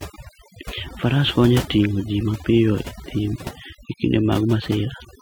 Faras konyo e ting'o ji mapiyo e thim e kinde mag masira, .